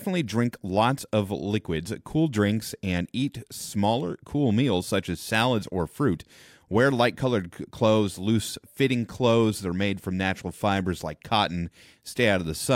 drink lots of liquids, cool drinks, and eat smaller, cool meals such as salads or fruit. Wear light colored clothes, loose fitting clothes. They're made from natural fibers like cotton. Stay out of the sun.